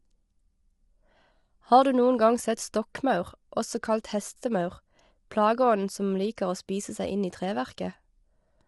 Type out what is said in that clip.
Har du noen gang sett stokkmaur, også kalt hestemaur, plageånden som liker å spise seg inn i treverket?